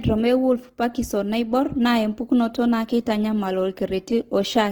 eWolff Parkinson Naibor naa empukunoto naa keitanyamal olkereti oshiake